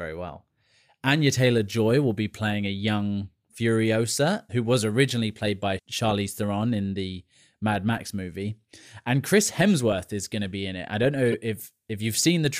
very well. Anya Taylor Joy will be playing a young Furiosa, who was originally played by Charlize Theron in the Mad Max movie, and Chris Hemsworth is going to be in it. I don't know if if you've seen the